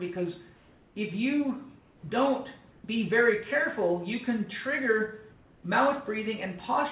because if you don't be very careful, you can trigger mouth breathing and postural